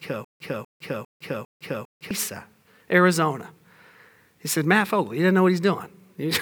Mesa, Arizona. He said, Matt Fogle, he doesn't know what he's doing.